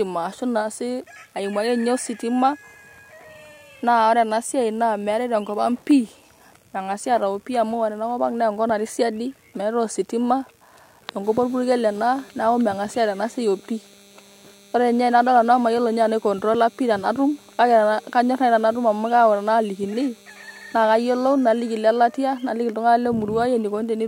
arashu naasi aimu akeenye ositima, na ore enasiai meetai tenkop aang pii, mengasi ata tenkop ang pii amu ore enkop ang na enkop natii siadi nemeetai ositima amu orpurkel ena neaku mengasai aata ena siai opii, Ore nye anadol nanu mayiolo nye nanu ai controla tanatum kake kanyor nayiake tanatum amu kalikini nayiolou naliki lelatia, naliki ltunganak lemurua aai eneikuni